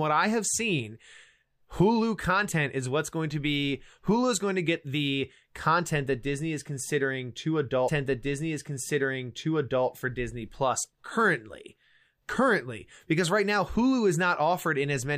what I have seen, Hulu content is what's going to be Hulu is going to get the content that Disney is considering too adult for Disney Plus currently. Currently, because right now Hulu is not offered in as many